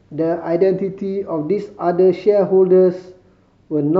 the identity of these other shareholders were